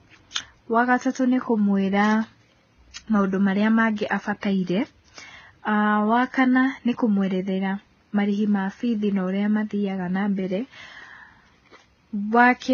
Wagatatũ nĩ kũmwĩra maũndũ marĩa mangĩ abataire. Wakana nĩ kũmwerethera marĩhi ma bithi na ũrĩa mathiaga na mbere.